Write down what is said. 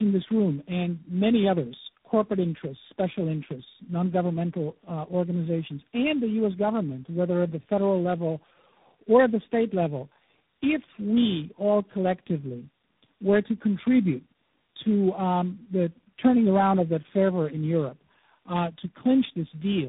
in this room and many others corporate interests, special interests, non governmental uh, organizations, and the US government, whether at the federal level or at the state level, if we all collectively were to contribute to um, the turning around of that fervor in Europe uh, to clinch this deal?